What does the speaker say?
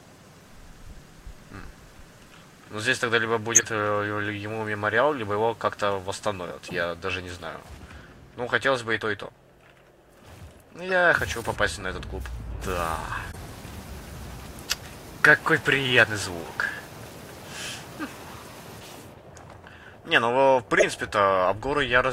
Ну, здесь тогда либо будет э, ему мемориал, либо его как-то восстановят. Я даже не знаю. Ну, хотелось бы и то, и то. Я хочу попасть на этот клуб. Да. Какой приятный звук. Не, ну, в принципе-то, об горы я